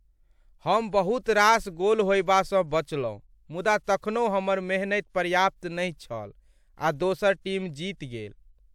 हम बहुत रास गोल होयबासँ बचयलहुँ मुदा तखनहुँ हमर मेहनति पर्याप्त नहि छल आ दोसर टीम जीत गेल।